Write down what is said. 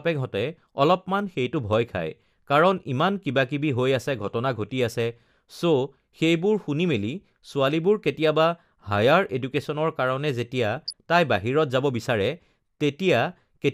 মাক-বাপেকহঁতে অলপমান সেইটো ভয় খায় কাৰণ ইমান কিবাকিবি হৈ আছে ঘটনা ঘটি আছে ছ' সেইবোৰ শুনি মেলি ছোৱালীবোৰ কেতিয়াবা হায়াৰ এডুকেচনৰ কাৰণে যেতিয়া তাই বাহিৰত যাব বিচাৰে তেতিয়া